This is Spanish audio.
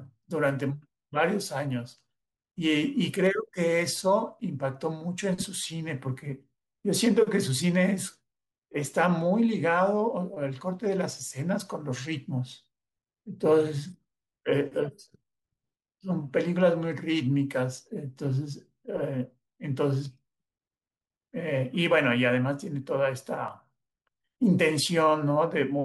durante varios años. Y, y creo que eso impactó mucho en su cine, porque yo siento que su cine es- está muy ligado o- o el corte de las escenas con los ritmos. Entonces, eh, eh, son películas muy rítmicas. Entonces, eh, entonces eh, y bueno, y además tiene toda esta intención, ¿no? De, o